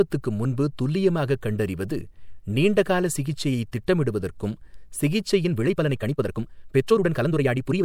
பிரசவத்துக்கு முன்பு துல்லியமாகக் கண்டறிவது நீண்டகால சிகிச்சையைத் திட்டமிடுவதற்கும், சிகிச்சையின் விளைபலனைக் கணிப்பதற்கும், பெற்றோருடன் கலந்துரையாடி